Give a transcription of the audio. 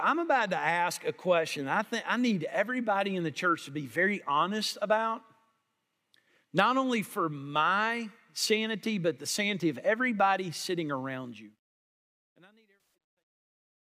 I'm about to ask a question I think I need everybody in the church to be very honest about, not only for my sanity, but the sanity of everybody sitting around you. And I need everybody to take a good look